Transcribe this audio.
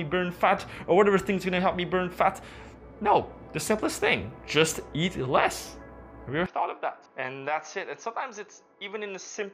burn fat, or whatever thing's gonna help me burn fat. No, the simplest thing, just eat less. Have you ever thought of that? And that's it. And sometimes it's even in the simple